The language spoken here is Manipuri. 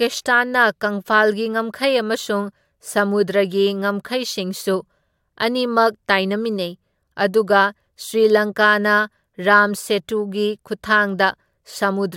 ꯄꯀꯤꯁꯇꯥꯟꯅ ꯀꯪꯐꯥꯜꯒꯤ ꯉꯝꯈꯩ ꯑꯃꯁꯨꯡ ꯁꯃꯨꯗ꯭ꯔꯒꯤ ꯉꯝꯈꯩꯁꯤꯡꯁꯨ ꯑꯅꯤꯃꯛ ꯇꯥꯏꯅꯃꯤꯟꯅꯩ, ꯑꯗꯨꯒ ꯁ꯭ꯔꯤ ꯂꯪꯀꯥꯅ ꯔꯥꯝ ꯁꯦꯇꯨꯒꯤ ꯈꯨꯠꯊꯥꯡꯗ ꯁꯃꯨꯗ꯭ꯔꯒꯤ